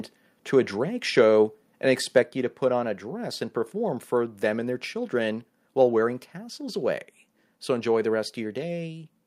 to a drag show and expect you to put on a dress and perform for them and their children while wearing tassels away. So enjoy the rest of your day